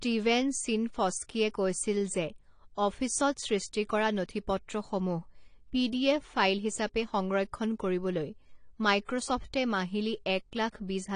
Steven চিনফস্কিয়ে কৈছিল যে অফিচত সৃষ্টি কৰা নথিপত্ৰসমূহ পিডিএফ ফাইল হিচাপে সংৰক্ষণ কৰিবলৈ মাইক্ৰ'ছফ্টে মাহিলি এক লাখ বিছ